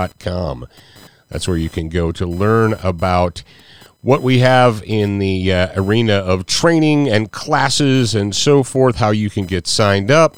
That's where you can go to learn about what we have in the uh, arena of training and classes and so forth, how you can get signed up.